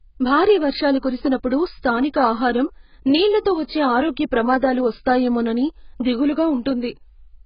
భారీ వర్షాలు కురిసినప్పుడు స్థానిక ఆహారం, నీళ్ళతో వచ్చే ఆరోగ్య ప్రమాదాలు వస్తాయేమోనని దిగులుగా ఉంటుంది.